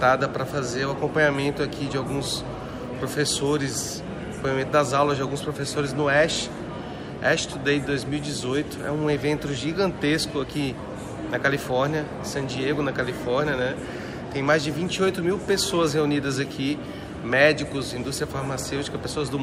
para fazer o acompanhamento aqui de alguns professores, acompanhamento das aulas de alguns professores no Ash, Ash Today 2018. É um evento gigantesco aqui na Califórnia, San Diego, na Califórnia, né? Tem mais de 28 mil pessoas reunidas aqui, médicos, indústria farmacêutica, pessoas do